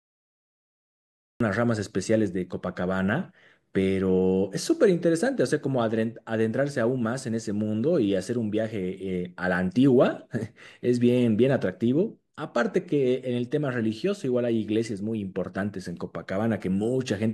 unas ramas especiales de Copacabana. Pero es súper interesante, o sea, como adren- adentrarse aún más en ese mundo y hacer un viaje eh, a la antigua, Es bien, bien atractivo. Aparte que en el tema religioso, igual hay iglesias muy importantes en Copacabana que mucha gente